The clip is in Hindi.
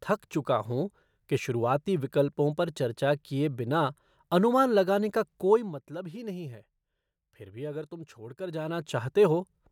थक चुका हूँ कि शुरुआती विकल्पों पर चर्चा किए बिना अनुमान लगाने का कोई मतलब ही नहीं है, फिर भी अगर तुम छोड़कर जाना चाहते हो,